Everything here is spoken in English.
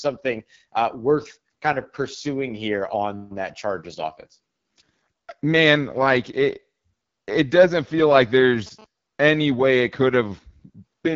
something uh, worth kind of pursuing here on that Chargers offense? Man, like it, it doesn't feel like there's any way it could have been